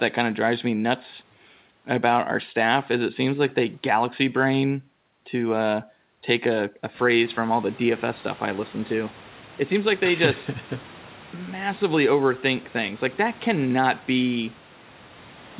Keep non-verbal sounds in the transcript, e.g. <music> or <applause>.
that kind of drives me nuts about our staff is it seems like they galaxy brain to uh take a, a phrase from all the DFS stuff I listen to. It seems like they just <laughs> massively overthink things. Like that cannot be